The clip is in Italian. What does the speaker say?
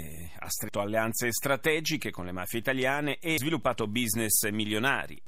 eh, ha stretto alleanze strategiche con le mafie italiane e sviluppato business milionari.